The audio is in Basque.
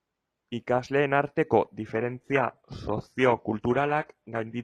Ikasleen arteko diferentzia soziokulturalak